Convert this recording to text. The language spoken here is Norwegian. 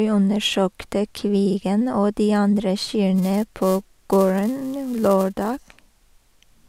undersøkte kvigen og de andre kyrne på gården lørdag.